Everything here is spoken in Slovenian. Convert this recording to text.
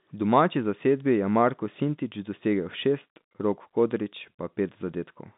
V domači zasedbi je Marko Sintič dosegel šest, Rok Kodrič pa pet zadetkov.